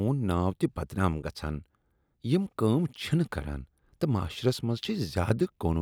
سون ناو تہ بدنام گژھان یم کٲم چھنہٕ کران تہٕ معٲشرس منٛز چھ زیادٕ قانوٗنی